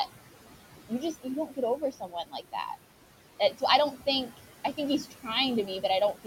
you just, you don't get over someone like that. And so I don't think, I think he's trying to be, but I don't